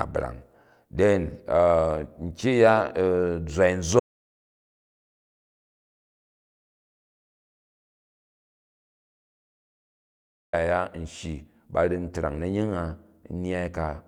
breng than nkyamg-ya zzwai zzop aya n shyi ba ru̱ ntrang nanying a nnyyai ka